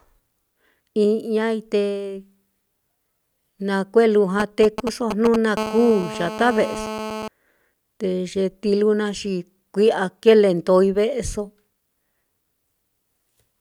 i'jñai te na kue'e lujua tekuso jnu na kuu yata ve'eso, te ye tilu naá xi kui'ya kilendoi ve'eso